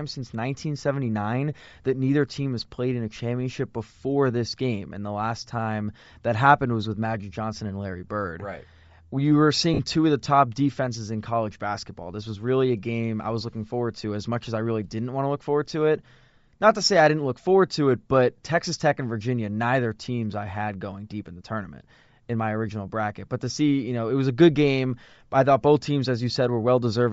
since 1979 that neither team has played in a championship before this game. And the last time that happened was with Magic Johnson and Larry Bird. Right you were seeing two of the top defenses in college basketball. This was really a game I was looking forward to as much as I really didn't want to look forward to it. Not to say I didn't look forward to it, but Texas Tech and Virginia, neither teams I had going deep in the tournament in my original bracket. But to see, you know, it was a good game. I thought both teams, as you said, were well deserving